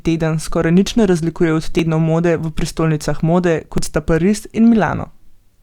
teden skoraj nič ne razlikuje od tednov mode v prestolnicah mode, kot sta Pariz in Milano.